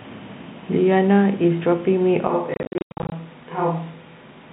Leanna is dropping me off at Wave House